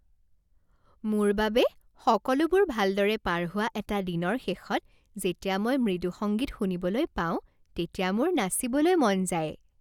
মোৰ বাবে সকলোবোৰ ভালদৰে পাৰ হোৱা এটা দিনৰ শেষত যেতিয়া মই মৃদু সংগীত শুনিবলৈ পাওঁ তেতিয়া মোৰ নাচিবলৈ মন যায়।